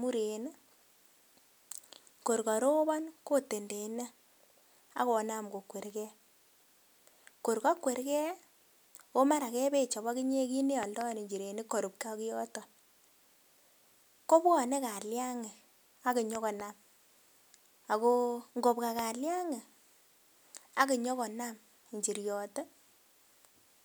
chemuren ii kor korobon kotendene ak konam kokwer kee, kor kokwer kee oo maran kokebechop okinyee kit neolfoen inchirenik korup kee ak yoto kobwone kaliangik ak inyogonam, ako ingobwa kaliangik ak konyogonam inchiriot ii